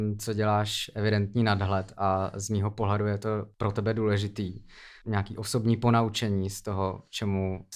co děláš, evidentní nadhled a z mýho pohledu je to pro tebe důležitý nějaký osobní ponaučení z toho, čemu